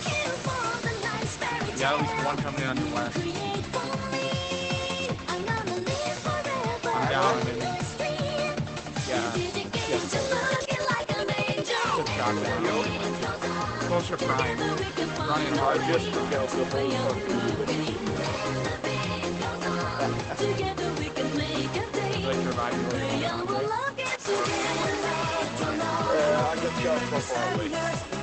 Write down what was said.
got at least one coming down your west. I'm down. I'm in. Yeah. Yeah. Took shot down. Closer prime. Running hard just to kill the whole They survived me with Yeah, I get shot so far away.